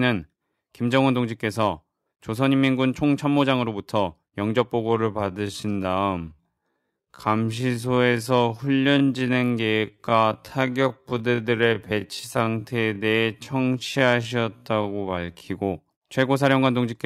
김정은 동지께서 조선인민군 총참모장으로부터 영접 보고를 받으신 다음 감시소에서 훈련 진행 계획과 타격 부대들의 배치 상태에 대해 청취하셨다고 밝히고 최고사령관 동지께서